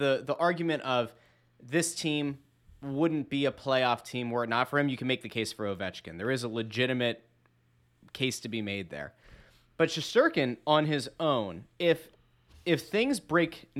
the the argument of this team wouldn't be a playoff team were it not for him. You can make the case for Ovechkin. There is a legitimate case to be made there. But Shesterkin on his own, if if things break